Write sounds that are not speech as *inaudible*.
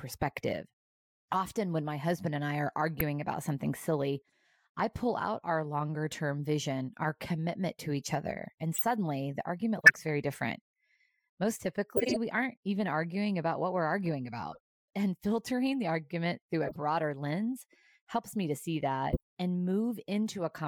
perspective. Often, when my husband and I are arguing about something silly, I pull out our longer term vision, our commitment to each other, and suddenly the argument looks very different. Most typically, we aren't even arguing about what we're arguing about. And *laughs* filtering the argument through a broader lens helps me to see that and move into a